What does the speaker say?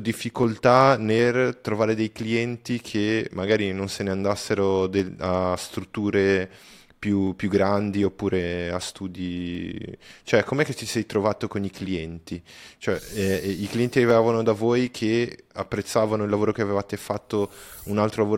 difficoltà nel trovare dei clienti che magari non se ne andassero del, a strutture più, più, grandi oppure a studi... Cioè, com'è che ti sei trovato con i clienti? Cioè, eh, eh i clienti arrivavano da voi che apprezzavano il lavoro che avevate fatto, un altro lavoro